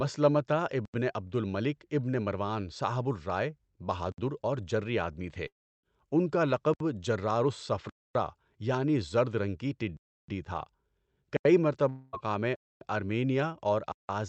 Maslama ابن Abd Al Malik ابن Marwan صاحبُ الرائے، بہادر اور جری آدمی تھے۔ ان کا لقب جرار الصَّفْراء یعنی زرد رنگ کی ٹڈی تھا۔ کئی مرتبہ مقامِ ارمینیہ اور